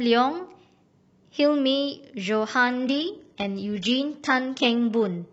Leong Hilmi Johandi and Eugene Tan Kheng Boon